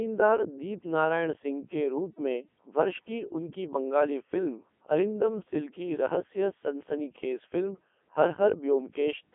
ज़मींदार दीपनारायण सिंह के रूप में वर्ष की उनकी बंगाली फ़िल्म अरिंदम सिल की रहस्य सनसनीखेज़ फ़िल्म हर हर ब्योमकेश